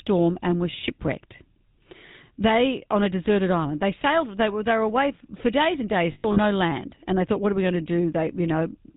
storm and were shipwrecked. They on a deserted island. They sailed. They were they were away for days and days, saw no land, and they thought, "What are we going to do?" They, you know,